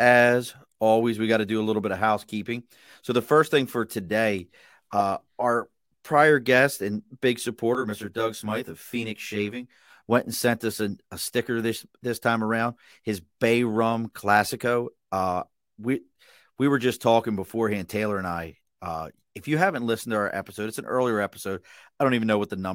as always, we got to do a little bit of housekeeping. So the first thing for today, uh, our prior guest and big supporter, Mr. Doug Smythe of Phoenix Shaving, went and sent us a, a sticker this this time around. His Bay Rum Classico. Uh, we we were just talking beforehand, Taylor and I. Uh, if you haven't listened to our episode, it's an earlier episode. I don't even know what the number